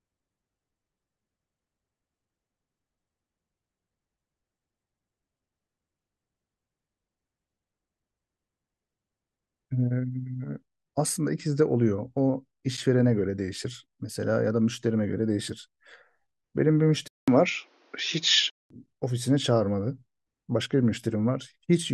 Ee, Aslında ikisi de oluyor. O işverene göre değişir. Mesela ya da müşterime göre değişir. Benim bir müşterim var. Hiç ofisine çağırmadı. Başka bir müşterim var. Hiç